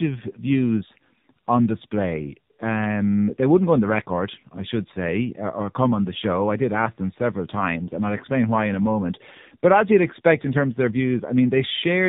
of views on display. Um, they wouldn't go on the record, I should say, or, or, come on the show. I did ask them several times, and I'll explain why in a moment. But as you'd expect in terms of their views, I mean, they shared